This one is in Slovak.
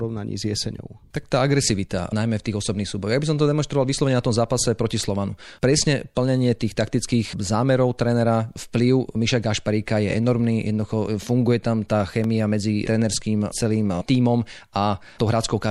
porovnaní s jeseňou? Tak tá agresivita, najmä v tých osobných súbojoch. Ja by som to demonstroval vyslovene na tom zápase proti Slovanu. Presne plnenie tých taktických zámerov trénera, vplyv Miša Gašparíka je enormný, jednoducho e, funguje tam tá chemia medzi trénerským celým e, tímom a tou hráčskou